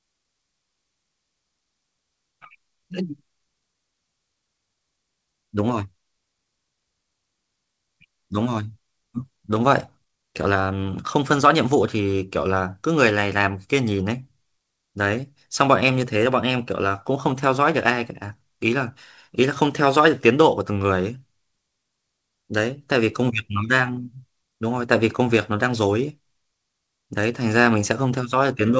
Đúng rồi, đúng rồi. đúng vậy. Kiểu là không phân rõ nhiệm vụ thì kiểu là cứ người này làm người kia nhìn ấy. Đấy. Xong bọn em như thế là bọn em kiểu là cũng không theo dõi được ai cả. Ý là ý là không theo dõi được tiến độ của từng người ấy. Đấy, tại vì công việc nó đang đúng rồi, tại vì công việc nó đang rối ấy. đấy thành ra mình sẽ không theo dõi được tiến